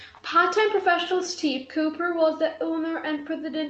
Part-time professional Steve Cooper was the owner and president